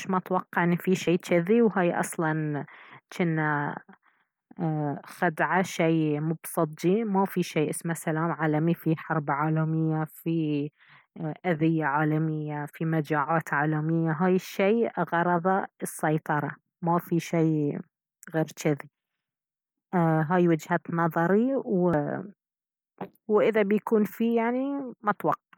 ما اتوقع ان في شي جذي وهاي اصلا جنه ايه خدعة شي مب صدقي مافي شي اسمه سلام عالمي فيه حرب عالمية ايه في اذية عالمية في مجاعات عالمية هاي الشي غرضه السيطرة مافي شي غير جذي ايه هاي وجهة نظري وايه وإذا بيكون فيه يعني ما اتوقع